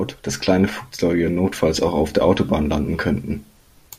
dass kleine Flugzeuge notfalls auch auf der Autobahn landen könnten.